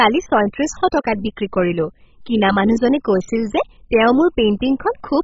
কালি ছয়ত্ৰিছ শ টকাত বিক্ৰী কৰিলোঁ। কিনা মানুহজনে কৈছিল যে তেওঁ মোৰ পেইণ্টিংখন খুব